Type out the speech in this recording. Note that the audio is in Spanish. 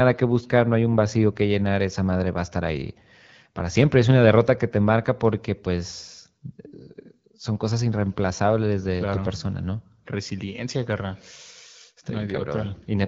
nada que buscar, no hay un vacío que llenar, esa madre va a estar ahí para siempre. Es una derrota que te marca porque pues son cosas irreemplazables de tu persona, ¿no? Resiliencia, carnal. y